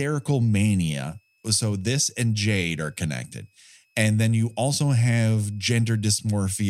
mania. So this and Jade are connected. And then you also have gender dysmorphia